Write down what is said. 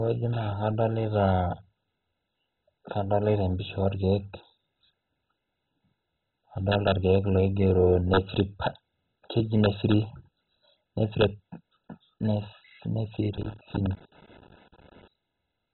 teneweji naa kadolita empisha orkiek, adolita ilkeek loigero keji nephrifine